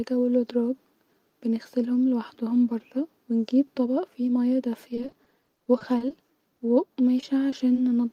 والدراج-بنغسلهم لوحدهم برا ونجيب طبق فيه ميه دافيه وخل-وقماشه- عشان ننضف